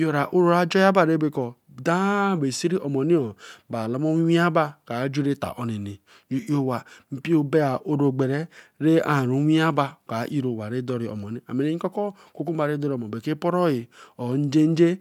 Mpiora oro ebekor dan ebere siri omoni co ba lama owiwi abaa Ker a juri eta Uni ju eyeh awa, mpio a oro ogbere ar are owg ra dan amer ra are owin win eba ar aie owa ra don omor ami nn koko kokonba ra do ome bar sey pero eh er